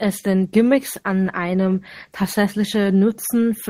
es den Gimmicks an einem tatsächlichen Nutzen für